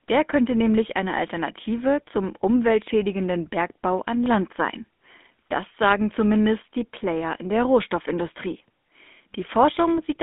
Der könnte nämlich eine Alternative zum umweltschädigenden Bergbau an Land sein. Das sagen zumindest die Player in der Rohstoffindustrie. Die Forschung sieht